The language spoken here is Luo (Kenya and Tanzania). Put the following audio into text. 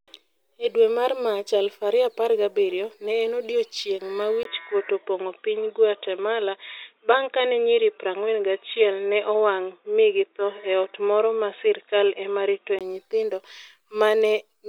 E dwe mar Mach 2017, ne en odiechieng' ma wich kuot opong'o piny Guatemala bang ' kane nyiri 41 ne owang ' mi githo e ot moro ma sirkal ema ritoe nyithindo, ma ne